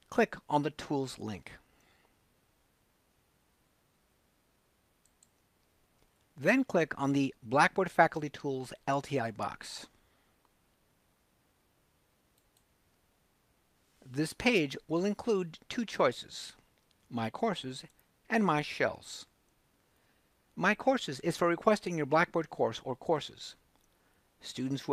click on the Tools link. Then click on the Blackboard Faculty Tools LTI box. This page will include two choices, My Courses and My Shells. My Courses is for requesting your Blackboard course or courses. Students who